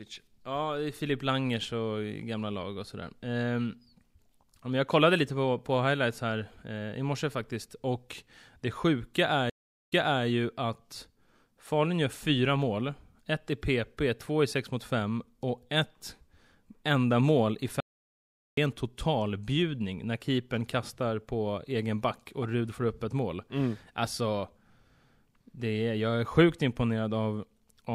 Ja, Filip Langers och gamla lag och sådär. Um, jag kollade lite på, på highlights här uh, i morse faktiskt, och det sjuka är ju att Falun gör fyra mål. Ett i PP, två i 6 mot 5 och ett enda mål i 5 är en totalbjudning när keepern kastar på egen back och Rud får upp ett mål. Mm. Alltså, det är, jag är sjukt imponerad av